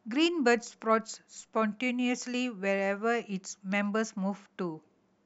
Green Bird sprouts spontaneously wherever its members move to